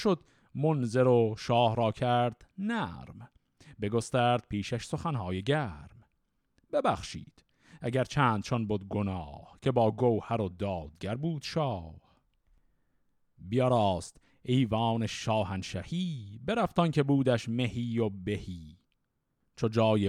بشد منظر و شاه را کرد نرم بگسترد پیشش سخنهای گرم ببخشید اگر چون بود گناه که با گوهر و دادگر بود شاه بیاراست ایوان شاهنشهی برفتان که بودش مهی و بهی چو جای